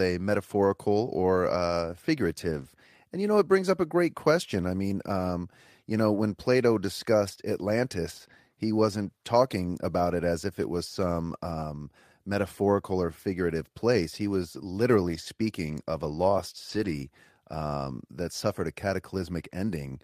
they metaphorical or uh, figurative? And you know, it brings up a great question. I mean, um, you know, when Plato discussed Atlantis, he wasn't talking about it as if it was some um, metaphorical or figurative place. He was literally speaking of a lost city um, that suffered a cataclysmic ending.